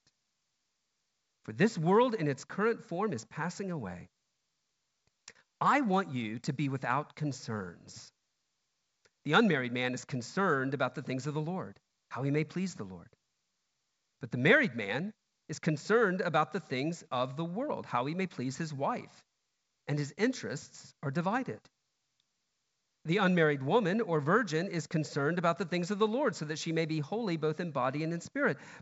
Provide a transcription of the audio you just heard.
For this world in its current form is passing away. I want you to be without concerns. The unmarried man is concerned about the things of the Lord, how he may please the Lord. But the married man is concerned about the things of the world, how he may please his wife, and his interests are divided. The unmarried woman or virgin is concerned about the things of the Lord, so that she may be holy both in body and in spirit.